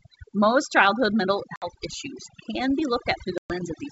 Most childhood mental health issues can be looked at through the lens of these